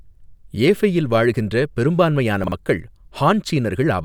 ஏஃபெயில் வாழ்கின்ற பெரும்பான்மையான மக்கள் ஹான் சீனர்கள்